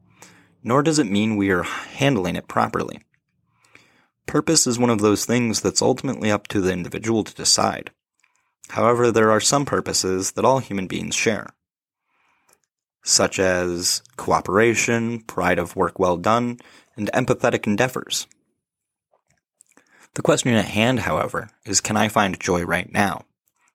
nor does it mean we are handling it properly. Purpose is one of those things that's ultimately up to the individual to decide. However, there are some purposes that all human beings share, such as cooperation, pride of work well done, and empathetic endeavors. The question at hand, however, is can I find joy right now